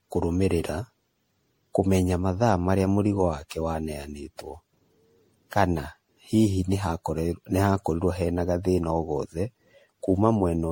kũrũmĩrĩra kũmenya mathaa marĩa mũrigo wake waneanĩtwo, kana hihi nĩhakorirwo hena gathĩna o gothe kuma mwena